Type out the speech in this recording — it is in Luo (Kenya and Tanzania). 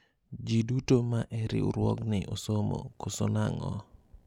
jii duto ma e riwruogni osomo ,koso nang'o ?